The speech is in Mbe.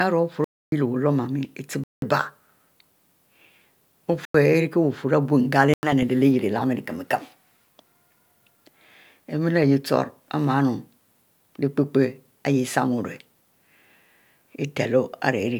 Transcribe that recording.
iwu rie mie leh wulum ichiebo lehbiele irie kie wufurro ari biuie bie ngle ninu lyieh lehmie-ikinn-kinn mie leh yeh choro bie mie boro leh ekpekpe ihieh mie samu orue itelo ari irie